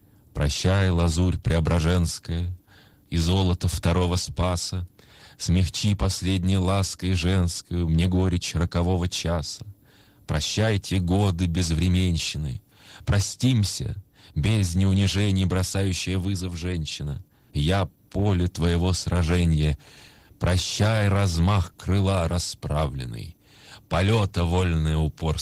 Прощай, лазурь преображенская, и золото второго спаса, Смягчи последней лаской женскую, Мне горечь рокового часа. Прощайте годы безвременщины. Простимся, без неунижений бросающая вызов женщина. Я поле твоего сражения. Прощай размах крыла расправленный, Полета вольное упорство